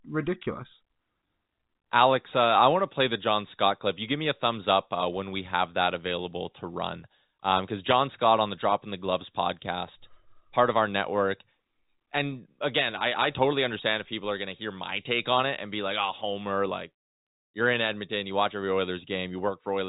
ridiculous. Alex, uh, I want to play the John Scott clip. You give me a thumbs up uh, when we have that available to run. Because um, John Scott on the Drop in the Gloves podcast, part of our network. And again, I, I totally understand if people are going to hear my take on it and be like, oh, Homer, like you're in Edmonton, you watch every Oilers game, you work for Oilers